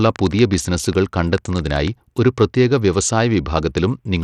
പുതിയ ബിസിനസുകൾ കണ്ടെത്തുന്നതിനായി ഒരു പ്രത്യേക വ്യവസായ വിഭാഗത്തിലും